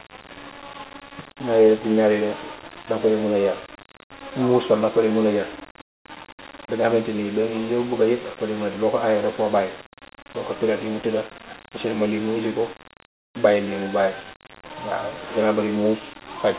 Ñaar yooyu ñaar yooyu di wax danga ko dee mun a yar muus tam danga ko dee mun a yar ba nga xamante ni ba li nga bugga yëpp daf ko dee mun a def loo ko aaye da koo bàyyi, soo ko teree fii mu tëdda usal ma lii mu usi ko bàyyil lii mu bàyyi. Waaw dangaa bëri muus, xaj,